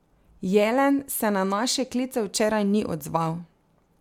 Jelen se na naše klice včeraj ni odzval.